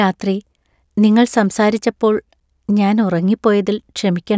രാത്രി നിങ്ങൾ സംസാരിച്ചപ്പോൾ ഞാൻ ഉറങ്ങിപ്പോയതിൽ ക്ഷമിക്കണേ.